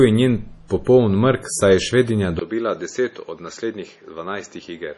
je njen popoln mrk, saj je Švedinja dobila deset od naslednjih dvanajstih iger.